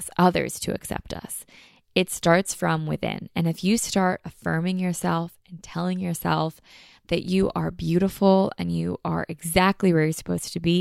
others to accept us? It starts from within. And if you start affirming yourself and telling yourself that you are beautiful and you are exactly where you're supposed to be,